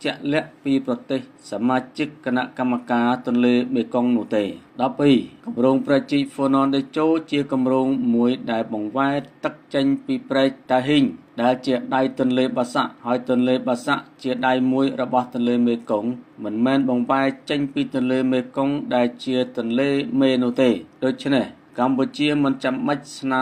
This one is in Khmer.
ជាក់លាក់ពីប្រទេសសមាជិកគណៈកម្មការទន្លេមេគង្គនោះទេ12គម្រោងប្រជីហ្វូណនដេជោជាគម្រោងមួយដែលបង្វែរទឹកចេញពីប្រែកតាហ៊ីងដែលជាដៃទន្លេបាសាក់ហើយទន្លេបាសាក់ជាដៃមួយរបស់ទន្លេមេគង្គមិនមែនបង្វែរចេញពីទន្លេមេគង្គដែលជាទន្លេមេនោះទេដូច្នេះកម្ពុជាមិនចាំបាច់ស្នើ